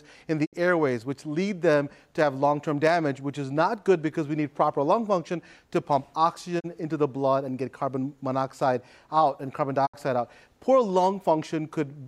in the airways, which lead them to have long-term damage, which is not good because we need proper lung function to pump oxygen into the blood and get carbon monoxide out and carbon dioxide out poor lung function could